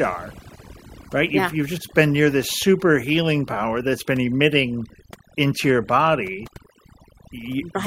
radar right you've, you've just been near this super healing power that's been emitting into your body you, right.